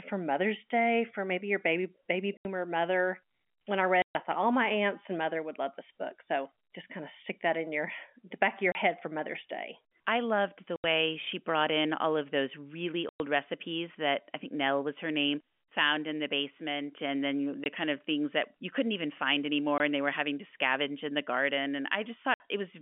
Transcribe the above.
for Mother's Day for maybe your baby baby boomer mother. When I read I thought all my aunts and mother would love this book. So just kind of stick that in your the back of your head for Mother's Day. I loved the way she brought in all of those really old recipes that I think Nell was her name found in the basement and then the kind of things that you couldn't even find anymore and they were having to scavenge in the garden and i just thought it was a